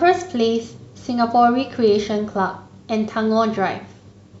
Place Singapore Recreation Club and Tagore Drive